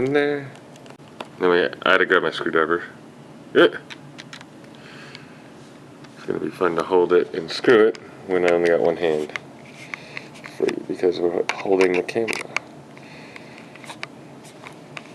in there. Then we, I had to grab my screwdriver. It's gonna be fun to hold it and screw it when I only got one hand. Because we're holding the camera.